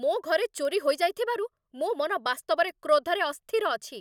ମୋ ଘରେ ଚୋରି ହୋଇଯାଇଥିବାରୁ ମୋ ମନ ବାସ୍ତବରେ କ୍ରୋଧରେ ଅସ୍ଥିର ଅଛି।